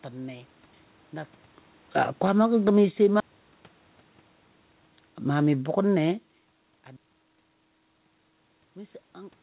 kɔtənle kwamgɔ gəmi sai maa maa mi bʊgəne, a